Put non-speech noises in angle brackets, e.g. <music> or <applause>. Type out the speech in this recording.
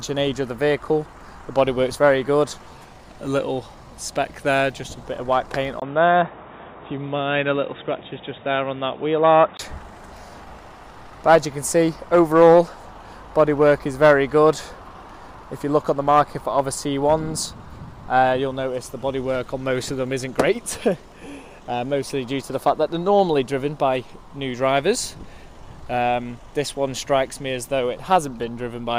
and age of the vehicle, the works very good. A little speck there, just a bit of white paint on there. A few minor little scratches just there on that wheel arch. But as you can see, overall, bodywork is very good. If you look on the market for other C1s, uh, you'll notice the bodywork on most of them isn't great. <laughs> uh, mostly due to the fact that they're normally driven by new drivers. Um, this one strikes me as though it hasn't been driven by